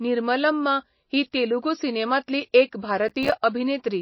निर्मलम्मा ही तेलुगू सिनेमांतली एक भारतीय अभिनेत्री.